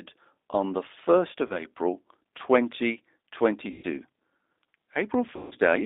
on the 1st of April 2022. April Fool's Day. Are you